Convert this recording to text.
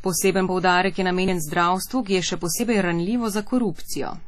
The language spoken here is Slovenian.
Poseben poudarek je namenjen zdravstvu, ki je še posebej ranljivo za korupcijo.